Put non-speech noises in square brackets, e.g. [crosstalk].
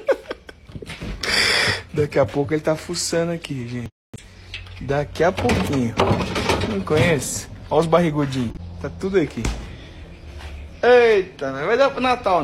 [laughs] Daqui a pouco ele tá fuçando aqui, gente. Daqui a pouquinho. Não conhece? Olha os barrigudinhos. Tá tudo aqui. Eita, não vai dar pro Natal